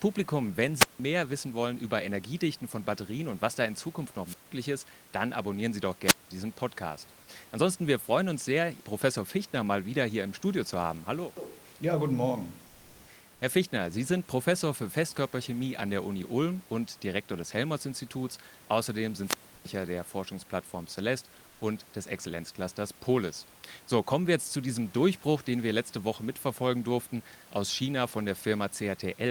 Publikum, wenn mehr wissen wollen über Energiedichten von Batterien und was da in Zukunft noch möglich ist, dann abonnieren Sie doch diesen Podcast. Ansonsten, wir freuen uns sehr, Professor Fichtner mal wieder hier im Studio zu haben. Hallo. Ja, guten Morgen. Herr Fichtner, Sie sind Professor für Festkörperchemie an der Uni Ulm und Direktor des Helmholtz-Instituts. Außerdem sind Sprecher der Forschungsplattform Celeste und des Exzellenzclusters Polis. So, kommen wir jetzt zu diesem Durchbruch, den wir letzte Woche mitverfolgen durften, aus China von der Firma CATL.